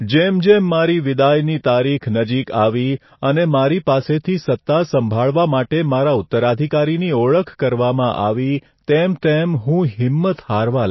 જેમ જેમ મારી વિદાયની તારીખ નજીક આવી અને મારી પાસેથી સત્તા સંભાળવા માટે મારા ઉત્તરાધિકારીની ઓળખ કરવામાં આવી તેમ તેમ હું હિંમત હારવા